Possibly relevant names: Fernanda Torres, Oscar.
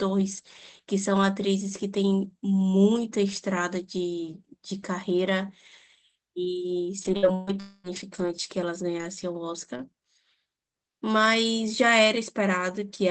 Torres, que são atrizes que têm muita estrada de, de carreira e seria muito significante que elas ganhassem o Oscar. Mas já era esperado que a